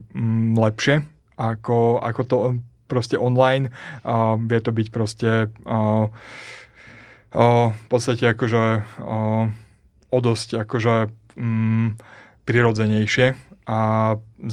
mm, lepšie ako, ako to proste online. Vie to byť proste v podstate akože o dosť akože mm, prirodzenejšie a